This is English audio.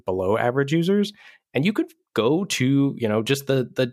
below average users and you could go to you know just the the deck